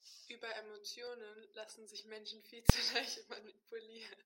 Über Emotionen lassen sich Menschen viel zu leicht manipulieren.